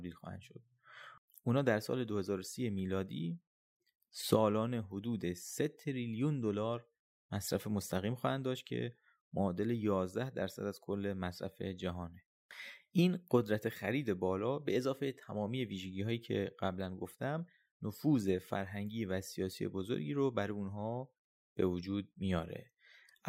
خواهند شد اونا در سال 2030 میلادی سالانه حدود 3 تریلیون دلار مصرف مستقیم خواهند داشت که معادل 11 درصد از کل مصرف جهانه این قدرت خرید بالا به اضافه تمامی ویژگی هایی که قبلا گفتم نفوذ فرهنگی و سیاسی بزرگی رو بر اونها به وجود میاره